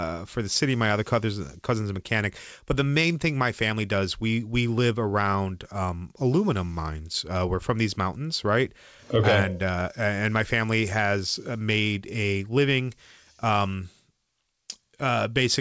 for the city. My other cousin's cousin's a mechanic. But the main thing my family does, we we live around um, aluminum mines. Uh, we're from these mountains, right? Okay. And uh, and my family has uh, made a living. Um, uh,